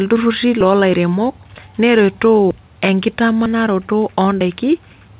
ilturruri loo lairemok neretoo enkitamanaroto oondaiki